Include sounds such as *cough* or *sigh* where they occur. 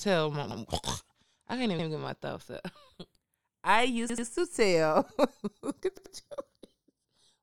tell my, I can't even get my thoughts up. *laughs* I used to tell, *laughs* look at you.